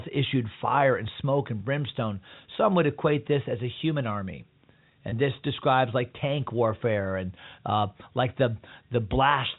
issued fire and smoke and brimstone. Some would equate this as a human army. And this describes like tank warfare and uh, like the, the blast